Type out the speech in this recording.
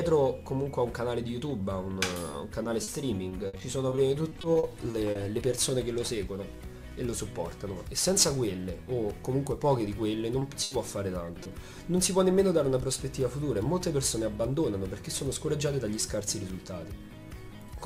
dietro comunque a un canale di YouTube, a un, un canale streaming, ci sono prima di tutto le, le, persone che lo seguono e lo supportano e senza quelle o comunque poche di quelle non si può fare tanto non si può nemmeno dare una prospettiva futura e molte persone abbandonano perché sono scoraggiate dagli scarsi risultati come